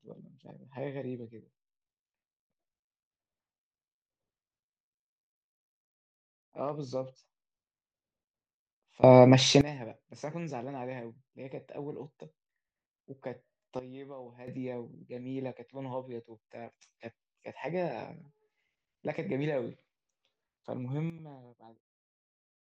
ولا مش عارف حاجه غريبه كده اه بالظبط فمشيناها بقى بس انا كنت زعلان عليها قوي اللي هي كانت اول قطه وكانت طيبه وهاديه وجميله كانت لونها ابيض وبتاع كانت كانت حاجه لا كانت جميله قوي فالمهم آه، بعد